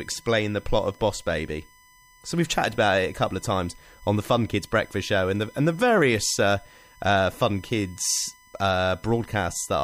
explain the plot of Boss Baby. So we've chatted about it a couple of times on the Fun Kids Breakfast Show and the and the various uh, uh, Fun Kids uh, broadcasts that